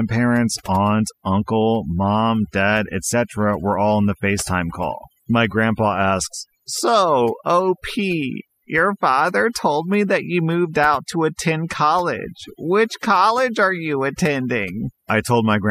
grandparents, aunt, uncle, mom, dad, etc. were all in the FaceTime call. My grandpa asks, So, OP, your father told me that you moved out to attend college. Which college are you attending? I told my